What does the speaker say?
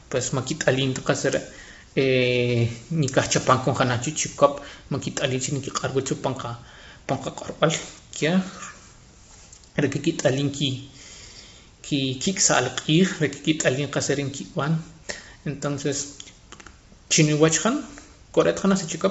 pues man kit'aliim ta qa'sa re' ee nikah chapam koon janaj cha chikop man kit'aliim si nakiq'arwa cha pan qa pan qaq'orb'al keh re'ka kit'aliim ki kii kik'saa' la q'iij re'ka kit'aliim qa'sa re' nkib'an entonces chiniwach han kore'eet janaj sa chikop